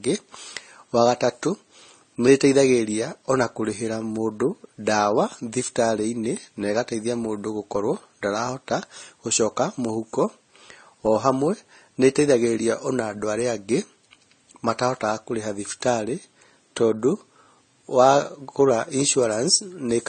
Wagatatũ nĩĩteithagĩrĩria ona kũrĩhĩra mũndũ ndawa thibitarĩ-inĩ na ĩgateithia mũndũ gũkorwo ndarahota gũcoka mũhuko. Ohamwe nĩĩteithagĩrĩria ona andũ arĩa angĩ matahotaga kũrĩha thibitarĩ tondũ wagũra insurance nĩĩ